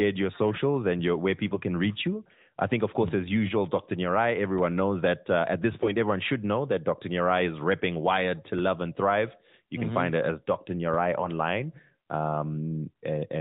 shared your socials and your where people can reach you. I think, of course, as usual, Dr. Nyarai, everyone knows that uh, at this point, everyone should know that Dr. Nyarai is repping Wired to Love and Thrive. You can mm-hmm. find it as Dr. Nyarai online um, and,